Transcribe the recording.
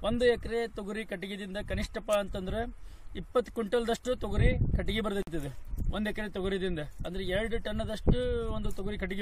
ಒಂದು ಎಕರೆ ತೊಗರಿ ಕಟ್ಟಿಗೆದಿಂದ ಕನಿಷ್ಠಪ್ಪ ಅಂತಂದ್ರೆ ಇಪ್ಪತ್ತು ಕ್ವಿಂಟಲ್ದಷ್ಟು ತೊಗರಿ ಕಟ್ಟಿಗೆ ಬರ್ತೈತಿದೆ ಒಂದು ಎಕರೆ ತೊಗರಿದಿಂದ ಅಂದರೆ ಎರಡು ಟನ್ನದಷ್ಟು ಒಂದು ತೊಗರಿ ಕಟ್ಟಿಗೆ